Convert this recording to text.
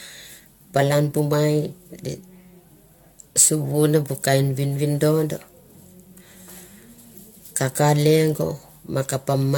palan bu mai di suruna bu kain vinvindono kaka lengo ma kap